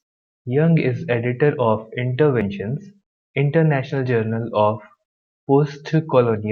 Young is Editor of "Interventions: International Journal of Postcolonial